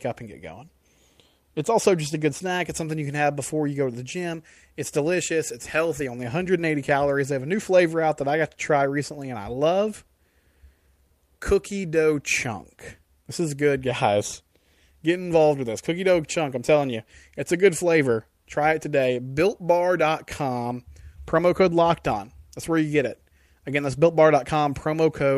up and get going. It's also just a good snack. It's something you can have before you go to the gym. It's delicious. It's healthy. Only 180 calories. They have a new flavor out that I got to try recently and I love. Cookie dough chunk. This is good, guys. Get involved with this. Cookie dough chunk, I'm telling you. It's a good flavor. Try it today. BuiltBar.com, promo code locked on. That's where you get it. Again, that's builtbar.com, promo code